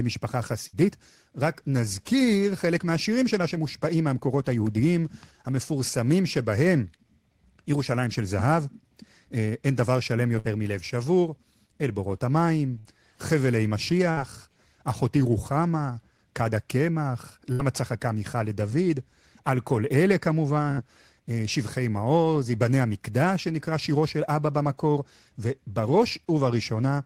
למשפחה חסידית. רק נזכיר חלק מהשירים שלה שמושפעים מהמקורות היהודיים המפורסמים שבהם ירושלים של זהב, אה, אין דבר שלם יותר מלב שבור, אל בורות המים, חבלי משיח, אחותי רוחמה, כד הקמח, למה צחקה מיכל לדוד, על כל אלה כמובן, אה, שבחי מעוז, ייבנה המקדש, שנקרא שירו של אבא במקור, ובראש ובראשונה,